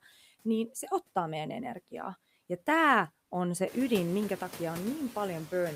niin se ottaa meidän energiaa. Ja tämä on se ydin, minkä takia on niin paljon